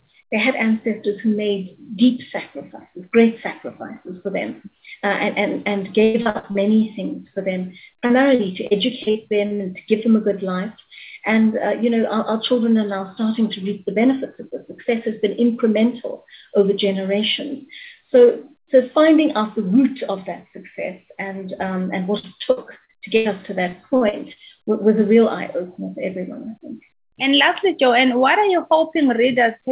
they had ancestors who made deep sacrifices, great sacrifices for them, uh, and, and, and gave up many things for them, primarily to educate them and to give them a good life. And, uh, you know, our, our, children are now starting to reap the benefits of this. Success has been incremental over generations. So, so finding out the root of that success and, um, and what it took to get us to that point was a real eye opener for everyone, I think. And lastly, Joanne, what are you hoping readers